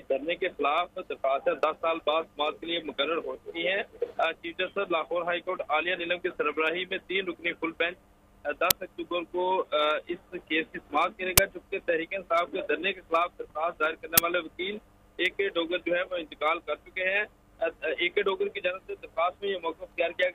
धरने के खिलाफ दरखास्तें दस साल बाद समाज के लिए मुकर हो चुकी हैं chief justice Lahore high court Aalia Neelam की सरबराही में तीन रुकनी फुल बेंच दस अक्टूबर को इस केस की समाप्त करेगा जबकि तहरीक साहब के धरने के खिलाफ दरखास्त दायर करने वाले वकील ए के डोगर जो है वो इंतकाल कर चुके हैं ए के डोगर की जनता से दरखास्त में ये मौका तैयार किया